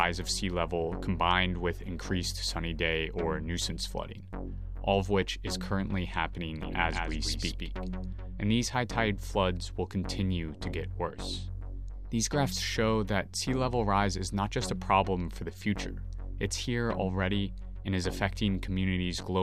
rise of sea level combined with increased sunny day or nuisance flooding, all of which is currently happening as we speak. And these high tide floods will continue to get worse. These graphs show that sea level rise is not just a problem for the future, it's here already and is affecting communities